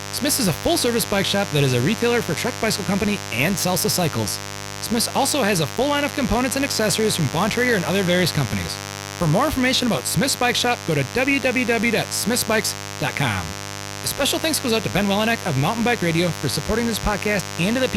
Smith's is a full service bike shop that is a retailer for Trek Bicycle Company and Salsa Cycles. Smith's also has a full line of components and accessories from Bontrager and other various companies. For more information about Smith's Bike Shop, go to www.smithsbikes.com. A special thanks goes out to Ben Wellenek of Mountain Bike Radio for supporting this podcast and to the